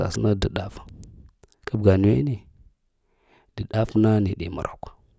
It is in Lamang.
sasəna d ɗafa, kabga nuwene d ɗafna neɗe marakwa